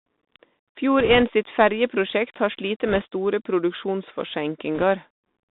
Fjord 1 sitt ferjeprosjekt har slite med store produksjonsforseinkingar.